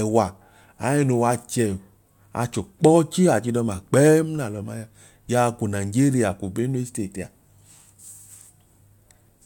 aẹnoo w'achẹ acho kpọọchi aj'idọma kpẹm nalọ ma nya jaa kwu nigeria kwu benue state